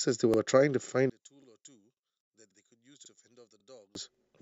as they were trying to find A tool or two that they could use to fend off the dogs